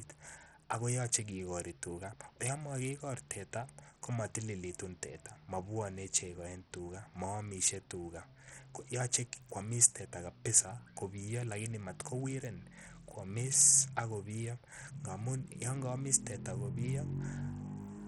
ako yoche kigor teta olon mo kigor teta komatilitu teta mobwone chego en teta ako maamisie tuga yoche koamis teta kabisa kobiyo lakini mat kowiren koamis ak kobiyo amun oloon kiomis teta kobiyo